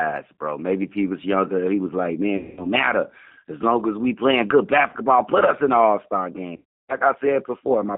eyes, bro. Maybe he was younger. He was like, man, matter. As long as we playing good basketball, put us in the all-star game. like I said before in my